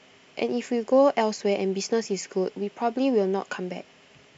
and if we go elsewhere and business is good we probably will not come back